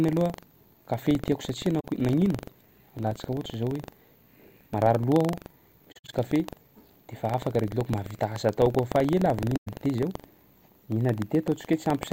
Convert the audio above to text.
aloha kafe tiako satsia nak- nagnino alantsika ohatry zao hoe marary loha aho misotro kafe de fa afaky arety lohako mahavita asa ataoko aho, fa iha laha vao mihina dite zao, mihina dite ataontsika hoe tsy ampy